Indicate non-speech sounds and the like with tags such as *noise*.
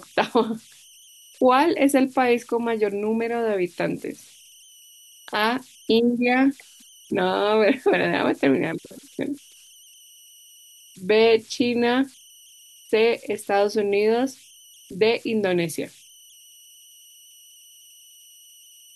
octavo. ¿Cuál es el país con mayor número de habitantes? A, India. No, *laughs* pero bueno, nada más terminar. la pregunta. B, China, C, Estados Unidos, D, Indonesia.